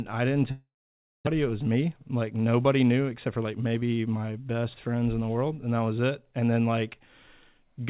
I didn't anybody it was me. Like nobody knew except for like maybe my best friends in the world, and that was it. And then like